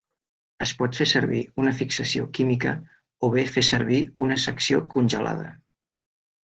Es pot fer servir una fixació química, o bé fer servir una secció congelada.